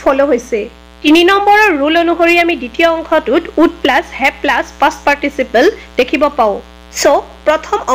follow হৈছে তিনি নম্বৰৰ ৰুল অনুসৰি আমি দ্বিতীয় অংশটোত would plus have plus past participle দেখিব পাওঁ চ' প্ৰথম